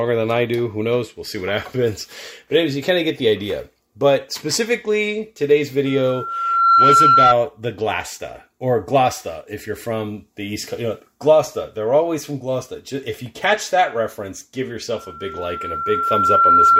longer than I do. Who knows? We'll see what happens. But anyways, you kind of get the idea. But specifically, today's video was about the Glasta or Glasta if you're from the East Coast. You know, Glosta, they're always from Glasta. If you catch that reference, give yourself a big like and a big thumbs up on this